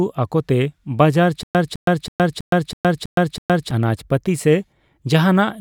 ᱟᱠᱚᱛᱮ ᱵᱟᱡᱟᱨᱮ ᱟᱱᱟᱡ ᱯᱟᱛᱤ ᱥᱮ ᱡᱟᱸᱦᱟᱱᱟᱜ